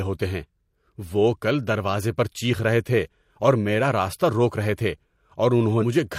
ہوتے ہیں۔ وہ کل دروازے پر چیخ رہے تھے اور میرا راستہ روک رہے تھے، اور انہوں مجھے گھر